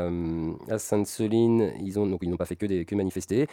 à, Sainte-Soline Ils ont donc ils n'ont pas fait que des que manifester.